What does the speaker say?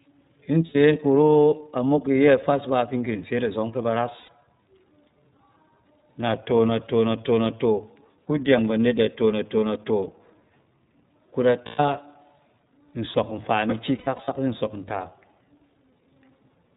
in tseet kuro amok iyɛ ifas ba fin kin tset azɔng fɛ ba ras. Nato nato, nato, nato. Kudyɛng banet data, nato, nato, kuda nsɔk nfaa ni kyikak sak ni nsɔk ntaat.